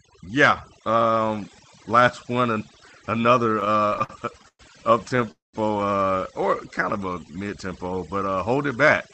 Yeah. Um, last one another uh, up tempo uh, or kind of a mid tempo, but uh, hold it back.